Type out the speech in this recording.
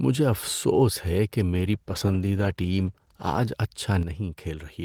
مجھے افسوس ہے کہ میری پسندیدہ ٹیم آج اچھا نہیں کھیل رہی ہے۔